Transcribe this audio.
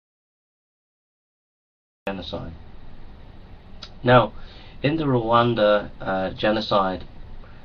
demonizing genocide. Now, in the Rwanda uh, genocide,